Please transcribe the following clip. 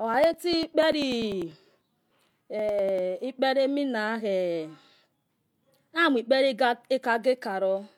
okhakhesi kperi ikperieminakhe amoi ikperegage karo